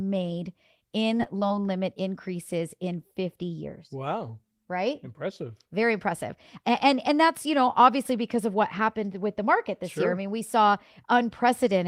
made in loan limit increases in 50 years. Wow right? Impressive. Very impressive. And, and and, that's, you know, obviously because of what happened with the market this sure. year. I mean, we saw unprecedented